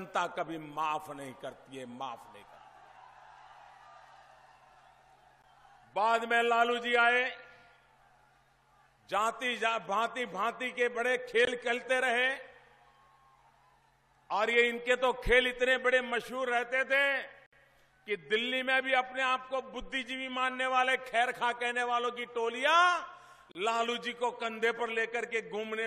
जनता कभी माफ नहीं करती है माफ नहीं करती बाद में लालू जी आए जाति जा, भांति भांति के बड़े खेल खेलते रहे और ये इनके तो खेल इतने बड़े मशहूर रहते थे कि दिल्ली में भी अपने आप को बुद्धिजीवी मानने वाले खैर खा कहने वालों की टोलियां लालू जी को कंधे पर लेकर के घूमने